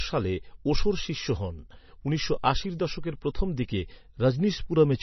সালে ওশোর শিষ্য হন। উনিশশো আশির দশকের প্রথম দিকে রজনীশপুরমে